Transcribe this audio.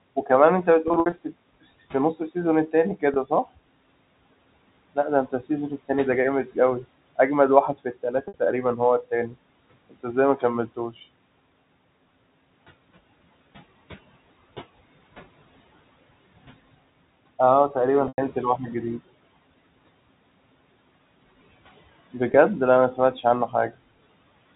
وكمان انت بتقول وقفت في في نص السيزون التاني كده صح لا ده انت السيزون التاني ده جامد قوي اجمد واحد في التلاتة تقريبا هو التاني انت ازاي ما كملتوش اه تقريبا هينزل واحد جديد بجد لا انا ما سمعتش عنه حاجة